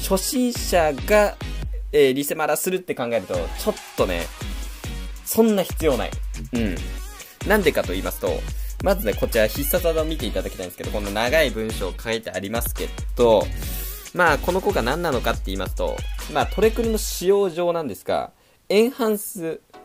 初心者が、えー、リセマラするって考えると、ちょっとね、そんな必要ない。うん。なんでかと言いますと、まずね、こちら必殺技を見ていただきたいんですけど、この長い文章を書いてありますけど、まあ、この効果何なのかって言いますと、まあ、トレクルの使用上なんですが、エンハンス